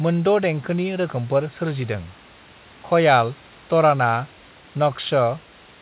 मोनद' देंखोनि रोखोमफोर सोरजिदों: खयाल, तराना, नक्श,